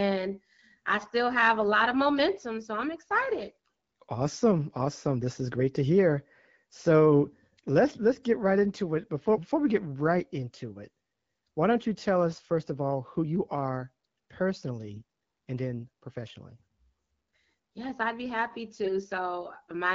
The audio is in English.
and I still have a lot of momentum, so I'm excited. Awesome. Awesome. This is great to hear. So, let's let's get right into it before before we get right into it. Why don't you tell us first of all who you are personally and then professionally? Yes, I'd be happy to. So, my